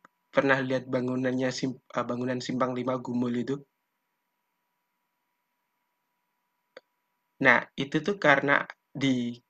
pernah lihat bangunannya sim eee, bangunan Simpang lima Gumul itu? Nah, itu tuh karena di